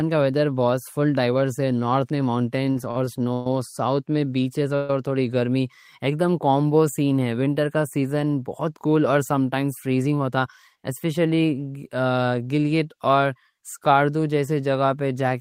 کا ویڈر بہت فل ڈائیورس ہے۔ نارتھ میں ماؤنٹینز اور سنو، ساؤتھ میں بیچز اور تھوڑی گرمی۔ اک دم کومبو سین ہے، ونٹر کا سیزن بہت کول اور سمٹائمز فریزنگ ہوتا۔ اسپیشلی گلگت اور اسکردو جیسی جگہ پہ جیکٹس